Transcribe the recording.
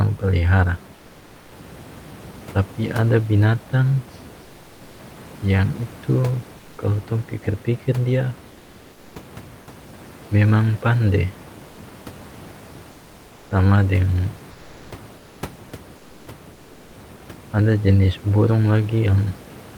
pelihara tapi ada binatang yang itu kalu tong pikir pikir dia memang pande sama deng ada jenis burung lagi yang